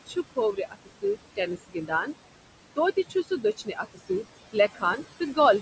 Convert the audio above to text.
چھُ کھوورِ اَتھہٕ سۭتؠ ٹینِس گِنٛدان، توتہِ چھُ سُہ دۆچھنہٕ اَتھہٕ سۭتؠ لیکھان تہٕ گالف